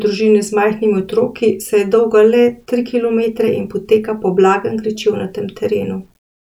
družine z majhnimi otroki, saj je dolga le tri kilometre in poteka po blagem gričevnatem terenu.